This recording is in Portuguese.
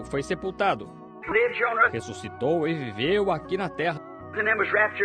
foi sepultado. Ressuscitou e viveu aqui na terra.